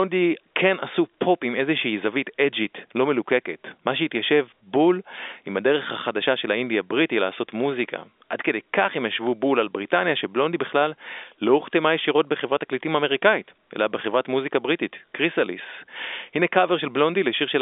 בלונדי כן עשו פופ עם איזושהי זווית אג'ית, לא מלוקקת. מה שהתיישב בול עם הדרך החדשה של האינדי הבריטי לעשות מוזיקה. עד כדי כך הם ישבו בול על בריטניה, שבלונדי בכלל לא הוכתמה ישירות בחברת תקליטים אמריקאית, אלא בחברת מוזיקה בריטית, קריסליס. הנה קאבר של בלונדי לשיר של